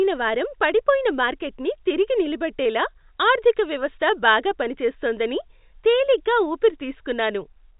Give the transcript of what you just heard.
వారం పడిపోయిన మార్కెట్ని తిరిగి నిలబెట్టేలా ఆర్థిక వ్యవస్థ బాగా పనిచేస్తోందని తేలిగా ఊపిరి తీస్కున్నాను.